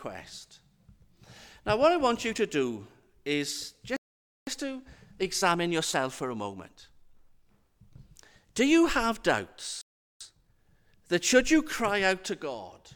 request. Now, what I want you to do is just to examine yourself for a moment. Do you have doubts that should you cry out to God